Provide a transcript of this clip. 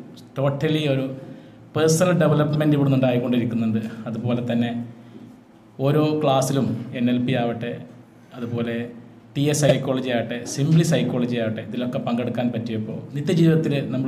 totally ഒരു personal development ഇവിടെ ഉണ്ടായിക്കൊണ്ടിരിക്കുന്നുണ്ട് അതുപോലെ തന്നെ ഓരോ ക്ലാസ്സിലും എൻ എൽ പി ആവട്ടെ അതുപോലെ ടി എ സൈക്കോളജി ആകട്ടെ സിംപ്ലി സൈക്കോളജി ആകട്ടെ ഇതിലൊക്കെ പങ്കെടുക്കാൻ പറ്റിയപ്പോൾ നിത്യജീവിതത്തിൽ നമ്മൾ